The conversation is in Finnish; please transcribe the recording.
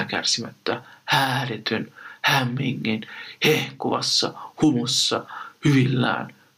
kärsimättä, häädetyn, hämmingin, hehkuvassa, humussa, hyvillään,